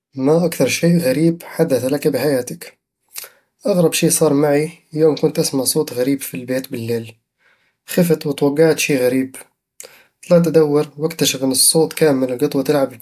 ما أكثر شيء غريب حدث لك بحياتك؟ أغرب شي صار معي يوم كنت أسمع صوت غريب في البيت بالليل، خفت وتوقعت شي غريب طلعت أدور وأكتشف أن الصوت كان من القطوة تلعب